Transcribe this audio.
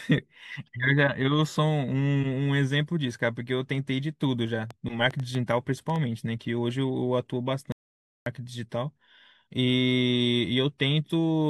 Eu, já, eu sou um, um exemplo disso, cara, porque eu tentei de tudo já, no marketing digital principalmente, né? Que hoje eu, eu atuo bastante marketing digital e, e eu tento